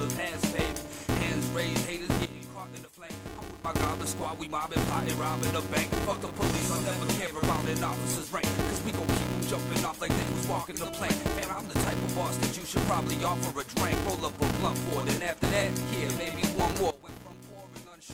the past fade. Hands raised, haters getting caught in the flame. I'm with my goblin squad, we mobbing, plotting, robbing the bank. Fuck the police, I'll never care about an officer's rank. Cause we gon' keep them jumping off like they was walking the plane. Fam, I'm the type of boss that you should probably Shorty offer a drink, roll up a blunt for it. And after that, here, yeah, maybe one more. Went from poor and unsure